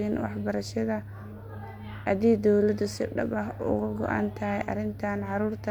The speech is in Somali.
waxbarashada. Haddii dawladdu si dhab ah uga go'an tahay arrintan, carruurtaas